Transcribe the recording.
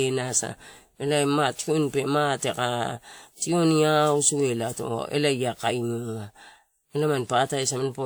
mate, aka tioni auso elato, elae kainiua ela manipa atae asa,